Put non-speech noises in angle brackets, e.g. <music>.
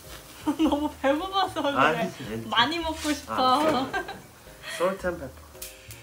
너무 배고파서 그래. 아, 많이 먹고 싶어. 아, <laughs> Salt and pepper.